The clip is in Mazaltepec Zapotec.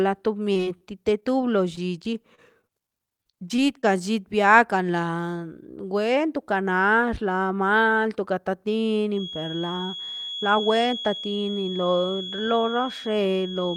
to mieti to tu kulo llichi chika chich biakan lan wento ka na axla no malto kan binin per la la wenta tini lor lore xe mieti